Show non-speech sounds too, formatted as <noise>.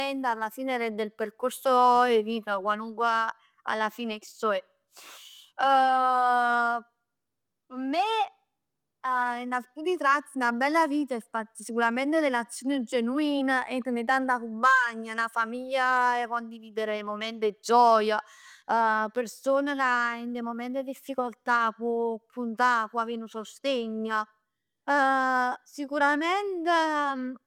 alla fine rende il percorso 'e vita qualunque alla fine esso è. <hesitation> P' me in alcuni tratti 'na bella vita è sicuramente farsi relazioni genuine e avè tanta cumpagn, 'na famiglia con cui dividere i momenti e gioia, <hesitation> person ca dint a 'e mument 'e difficoltà può avè nu sostegn, <hesitation> sicurament